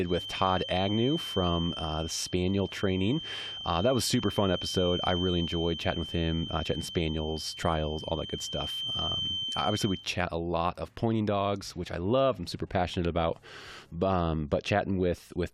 with Todd Agnew from uh, the Spaniel Training. Uh, that was super fun episode. I really enjoyed chatting with him, uh, chatting spaniels, trials, all that good stuff. Um, obviously, we chat a lot of pointing dogs, which I love. I'm super passionate about. Um, but chatting with with